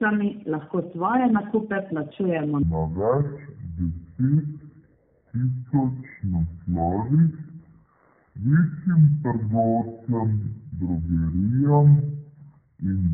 lahko svoje nakupe plačujemo na več deset tisoč naslovih, večjim trgovcem, drogerijam in